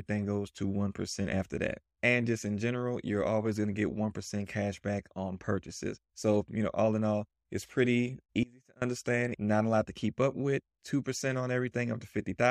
everything goes to 1% after that. And just in general, you're always going to get 1% cash back on purchases. So, you know, all in all, it's pretty easy understand, not a lot to keep up with. 2% on everything up to 50,000,